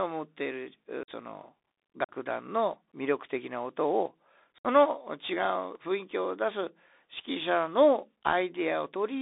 持っているその楽団の魅力的な音をその違う雰囲気を出す指揮者のアイデアを取